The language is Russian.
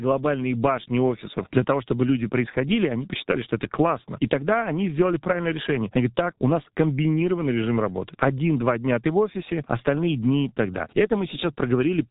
глобальные башни офисов для того, чтобы люди происходили, они посчитали, что это классно. И тогда они сделали правильное решение. Они говорят, так, у нас комбинированный режим работы. Один-два дня ты в офисе, остальные дни и так И это мы сейчас проговорили